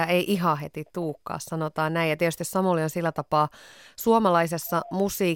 ei ihan heti tuukkaa, sanotaan näin. Ja tietysti Samuli on sillä tapaa suomalaisessa musiikki,